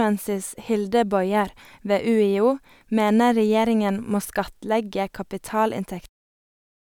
Hilde Bojer ved UiO mener regjeringen må skattlegge kapitalinntekter hardere.